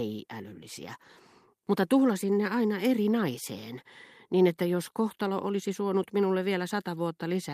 ei älyllisiä, mutta tuhlasin ne aina eri naiseen, niin että jos kohtalo olisi suonut minulle vielä sata vuotta lisää